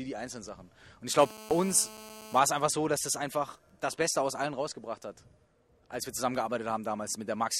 die einzelnen Sachen. Und ich glaube, bei uns war es einfach so, dass das einfach das Beste aus allen rausgebracht hat, als wir zusammengearbeitet haben damals mit der Maxi